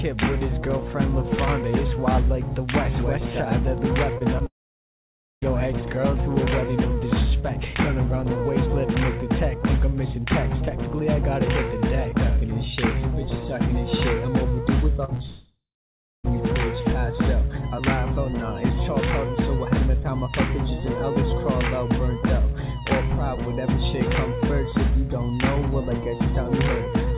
Kip with his girlfriend LaFawnduh. It's wild like the West, West side of the weapon. I'm your ex girl to a wedding, no disrespect. Run around the waist, let him make the tech. Think I'm missing text. Technically, I gotta hit the deck. Fucking this shit, bitches sucking this shit. I'm overdue with all these you, bitch. Passed out, I laugh, oh nah, it's all potent. So I of the time, I fuck bitches and others crawl out, burnt out. Or proud, whatever shit come first. If you don't know, well, I guess it's time.